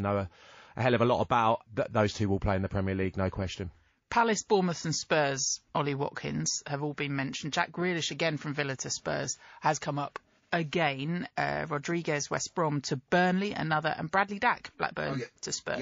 know a, a hell of a lot about. those two will play in the Premier League, no question. Palace, Bournemouth, and Spurs, Ollie Watkins have all been mentioned. Jack Grealish, again from Villa to Spurs, has come up again. Uh, Rodriguez, West Brom to Burnley, another, and Bradley Dack, Blackburn oh, yeah. to Spurs.